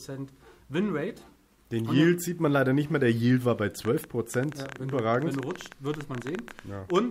Winrate. Den und Yield sieht man leider nicht mehr, der Yield war bei 12%, ja, wenn überragend. Du, wenn du rutscht, wird es man sehen. Ja. Und